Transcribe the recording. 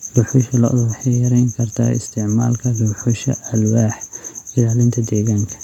Dhuxusha lo'da waxay yarayn kartaa isticmaalka dhuxusha alwaax, ilaalinta deegaanka.